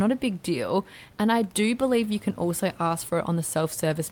not a big deal. And I do believe you can also ask for it on the self-service